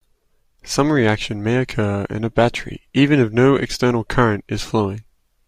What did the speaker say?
Some reaction may occur in a battery even if no external current is flowing.